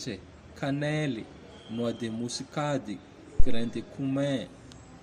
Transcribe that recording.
kanely, noa de moskady, grain de komin,